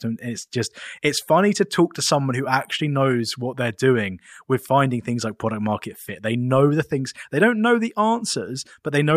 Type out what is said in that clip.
and it's just it's funny to talk to someone who actually knows what they're doing with finding things like product market fit. They know the things they don't know the answers, but they know